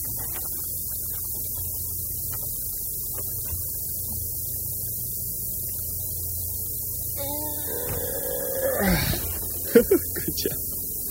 Good job.